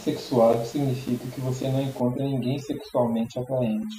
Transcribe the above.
Assexuado significa que você não encontra ninguém sexualmente atraente.